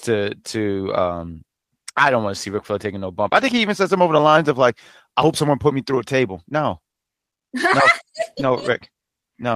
to to um, I don't want to see Ric Flair taking no bump. I think he even says something over the lines of like, I hope someone put me through a table. No. No, no, Ric. No,